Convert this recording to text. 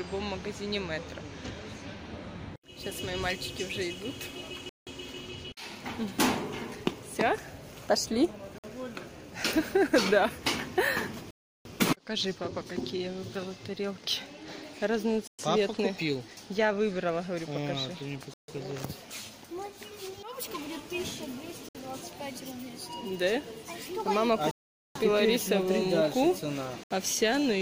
любом магазине метро. Сейчас мои мальчики уже идут. Все, пошли? Да. Покажи, папа, какие я выбрала тарелки. Разноцветные. Папа купил. Я выбрала, говорю, а, покажи. А, ты мне показала. будет 1225 рублей Да? А Мама а купила а рисовую муку, овсяную